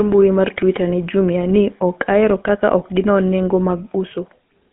mbui mar twitter ne jumia ni ok ahero kaka ok ginon nengo mag uso